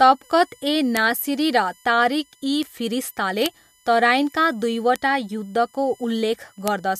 तबकत ए नासिरी र तारिख इ फिरिस्ताले तराइनका दुईवटा युद्धको उल्लेख गर्दछ।